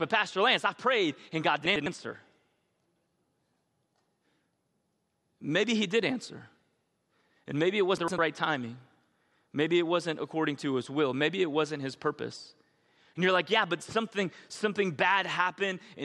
but Pastor Lance, I prayed and God didn't answer. Maybe He did answer, and maybe it wasn't the right timing. Maybe it wasn't according to His will. Maybe it wasn't His purpose. And you're like, yeah, but something, something bad happened and